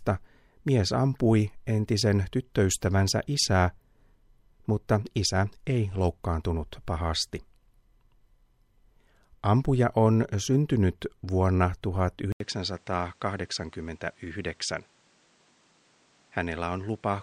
– mies ampui entisen tyttöystävänsä isää, mutta isä ei loukkaantunut pahasti. Ampuja on syntynyt vuonna 1989. Hänellä on lupa